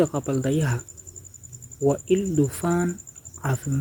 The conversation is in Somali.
gabbaldayaha: Waa il dufan caafimaad